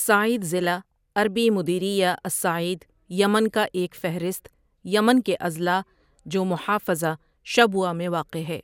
الصعید ضلع عربی مديرية الصعيد یمن کا ایک فہرست یمن کے اضلاع جو محافظہ شبوہ میں واقع ہے